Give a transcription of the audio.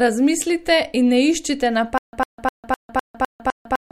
Razmislite in ne iščite napak